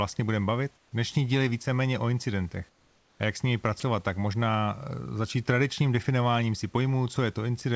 vlastně budeme bavit? Dnešní díl je víceméně o incidentech a jak s nimi pracovat, tak možná eh, začít tradičním definováním si pojmů, co je to